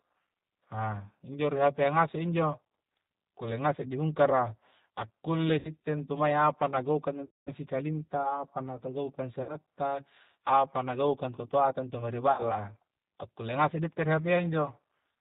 a injo ri hape a ngaseng injo kulle ngase i dihungkara akulle di itte intu mae apa na gaukang intu sikalinta apa na kagaukang sianatta apa nakaukang to toanta intu ri balla a akulle ngase di itte ri hapea injo